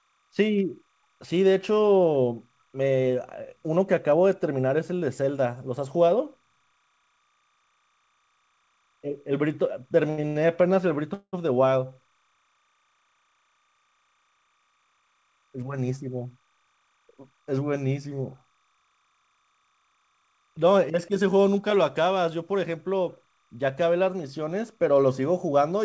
Sí, sí, de hecho, me, uno que acabo de terminar es el de Zelda. ¿Los has jugado? El, el Brito, terminé apenas el Breath of the Wild. Es buenísimo, es buenísimo. No, es que ese juego nunca lo acabas. Yo, por ejemplo, ya acabé las misiones, pero lo sigo jugando